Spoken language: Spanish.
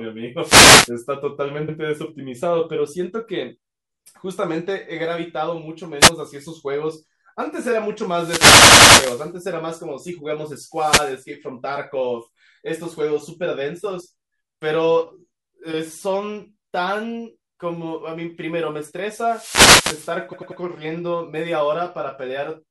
mi amigo está totalmente desoptimizado, pero siento que justamente he gravitado mucho menos hacia esos juegos. Antes era mucho más de esos juegos, antes era más como si sí, jugamos Squad, Escape from Tarkov, estos juegos súper densos, pero eh, son tan como, a mí primero me estresa estar corriendo media hora para pelear